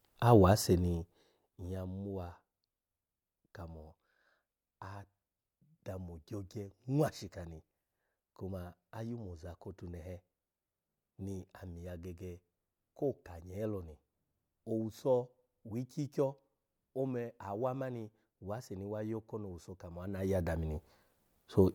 awase ni nyya muwa kamo a-adamo ogyogye nwashika ni kuma ayumo oza kotunehe ni ami ya gege ko ka nyee loni, owuso wikyikyo one awa mani wase ni wa yoko ni owuso kamo ana ya dami ni. So